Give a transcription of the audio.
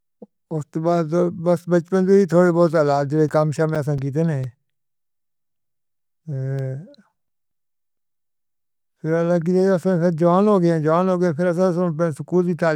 اُست باد بس، بس بچپن میں ہی تھوڑے بہت حالات رہے۔ کم شام اساں کیتے نی۔ فیر اللہ دی راہے اساں سب جوان ہو گئے۔ جوان ہو گئے، فیر اساں سکولی تعلیم